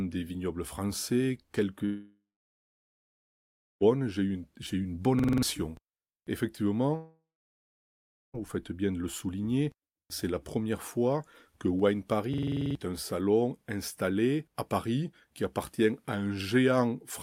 des vignobles français, quelques bonne, j'ai eu, une bonne impression. Effectivement, vous faites bien de le souligner, c'est la première fois que Wine Paris, est un salon installé à Paris, qui appartient à un géant